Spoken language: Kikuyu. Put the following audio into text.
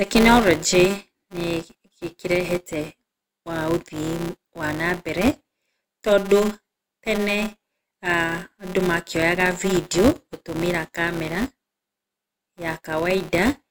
Tekinoronjĩ nĩkĩrehete wa ũthii wa Nambere tondũ tene ah andũ makĩoyaga vindio gũtũmĩra kamera ya kawainda